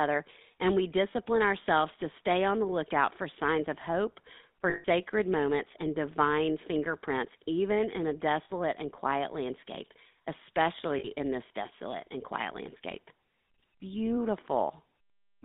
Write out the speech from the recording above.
other and we discipline ourselves to stay on the lookout for signs of hope, for sacred moments and divine fingerprints, even in a desolate and quiet landscape, especially in this desolate and quiet landscape. It's beautiful.